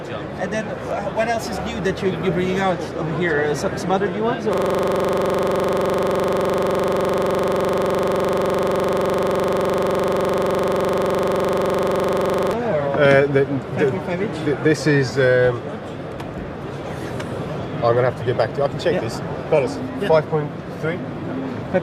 And then uh, what else is new that you, you're bringing out over here? Uh, some, some other new ones, or so? Or uh, the, 5.5 inch? The, this is. Um, I'm gonna have to get back to you. I can check yeah. this. But yeah. five point three.